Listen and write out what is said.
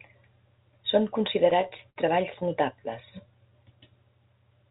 Són considerats treballs notables.